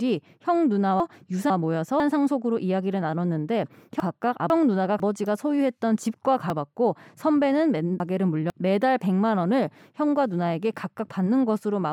뒤 형 누나와 모여서 유산 상속으로 이야기를 나눴는데 형 누나가 각각 아버지가 소유했던 집과 가게를 물려받고 선배는 매, 매달 100만 원을 형과 누나에게 각각 받는 것으로